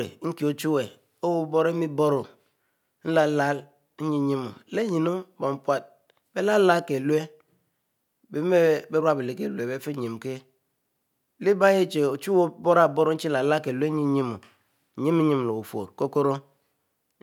le wufuro emki ochuru ari oborime boro lefuro emlala kilu eroyi myi le-wufuro bon pufia bilala kilu bemar berubo lekilu bifi nyike berwabilekilu lebiyie ayiachure ochwou oboraboro enchelale kilu enyiano leloufuro emyiamyi a le-wuforo kokoro